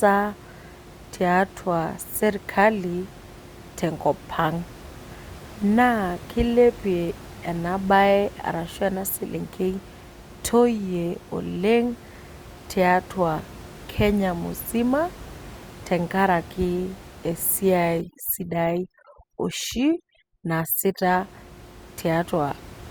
tiatua serkali, tenkop ang'. Naa kilepie enabae arashu ena selenkei intoyie oleng, tiatua Kenya musima, tenkaraki esiai sidai oshi, naasita tiatua